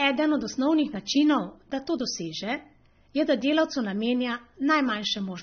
Eden od osnovnih načinov, da to doseže, je da delavcu namenja najmanjše možno